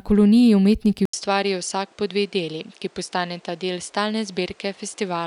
koloniji umetniki ustvarijo vsak po dve deli, ki postaneta del stalne zbirke Festivala